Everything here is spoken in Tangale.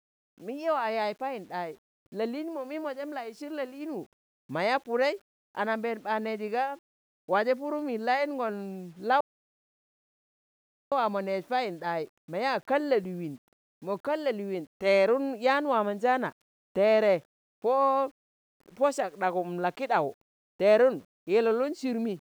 miye waa yaaz Payinɗai, la'liin mu mimo jem laijsin la'liin wu, ma yaa Pudei anambeen ba neji ga waaje Purum yi layingon laụ waa mo neez payinɗai, ma yaa kal la'liuin mọ kal la'liiun teerun yaan waamonjaana teere, Pọ-Pọ sakɗagum la'kiɗaụ teerun yilulun sirumi,